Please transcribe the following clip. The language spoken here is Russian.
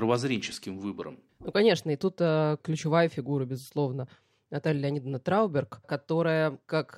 мировоззренческим выбором. Ну, конечно, и тут э, ключевая фигура, безусловно, Наталья Леонидовна Трауберг, которая, как